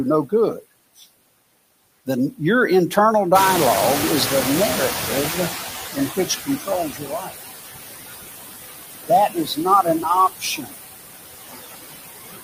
no good. The, your internal dialogue is the narrative in which controls your life. That is not an option.